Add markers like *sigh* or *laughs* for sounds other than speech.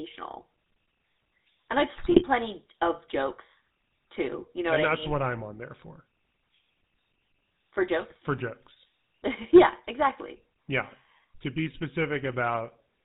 educational. And I see plenty of jokes too. You know and what I mean? That's what I'm on there for. For jokes? For jokes. *laughs* yeah, exactly. Yeah. To be specific about